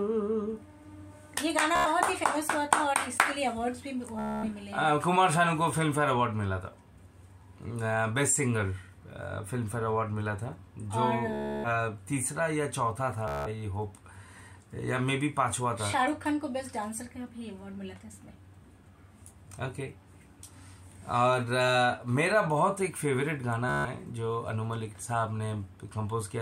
ये गाना बहुत ही फेमस हुआ था और इसके लिए अवार्ड्स भी बहुत मिले कुमार सानू को फिल्म फेयर अवार्ड मिला था best singer Filmfare award मिला था जो तीसरा या चौथा था आई होप या मे बी पांचवा था शाहरुख खान को बेस्ट डांसर का भी अवार्ड मिला था इसमें ओके okay. और uh, मेरा बहुत एक फेवरेट गाना है जो अनु मलिक साहब ने कंपोज किया